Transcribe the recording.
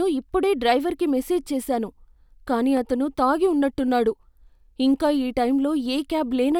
ఇప్పుడే డ్రైవర్కి మెసేజ్ చేశాను, కానీ అతను తాగి ఉన్నట్టున్నాడు, ఇంకా ఈ టైంలో ఏ క్యాబ్